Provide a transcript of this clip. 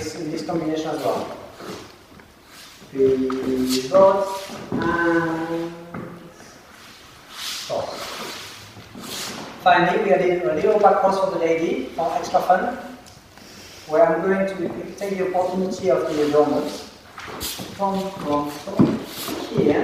this in this combination as well. Pivot and cross. Finally, we are doing a little back cross for the lady for extra fun, where I'm going to take the opportunity of the donut from, from, from here.